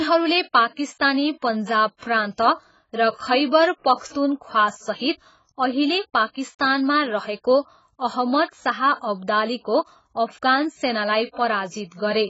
उनीहरूले पाकिस्तानी पन्जाब प्रान्त र खैबर पख्तुनख्वासहित अहिले पाकिस्तानमा रहेको अहमद शाह अब्दालीको अफगान सेनालाई पराजित गरे।